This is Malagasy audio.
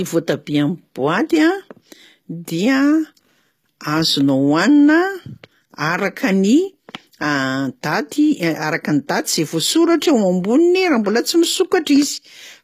voatabia amin'ny boaty a dia azonao hohanina araka ny daty araky ny daty zay voasoratra eo amboniny raha mbola tsy misokatra izy